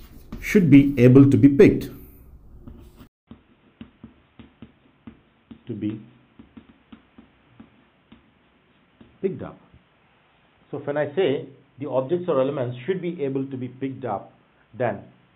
should be able to be picked to be picked up. So when I say the objects or elements should be able to be picked up, then